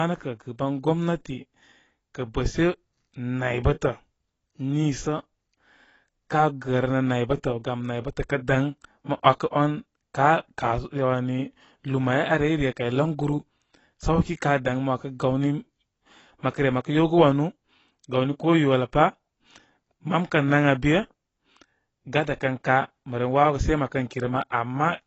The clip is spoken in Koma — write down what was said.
nə' kə' gban gomnati kə bə she naybətə. nisə ka gərənə naybətə gam naybətə kə' daŋ, mo 'wakə 'wan ka', ka' wani umai arey rekə' ay laŋguru sawki ka day. Mə 'wakə gawni, mə re mə kə yewgə 'wanu gawni, ko yola pabar. Mam kə naŋ abe, gadgkə kai. Mə ren wawogə sei mə kən kirə ma. Ama